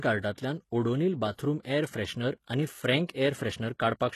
कार्टांतल्यान Odonil bathroom air freshener आनी Frank air freshener काडपाक